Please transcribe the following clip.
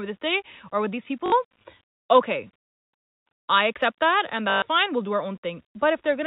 or this day or with these people okay I accept that and fine. We'll do our own thing. But if they're gonna